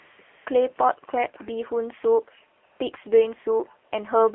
Claypot Crab BeeHoon Soup Pig's Brain Soup and Herbal